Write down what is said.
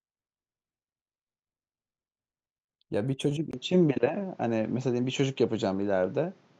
Ya bir çocuk için bile hani mesela diyelim bir çocuk yapacağım ileride.